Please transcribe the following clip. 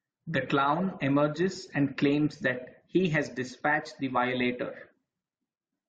The Clown emerges and claims that he has dispatched the Violator.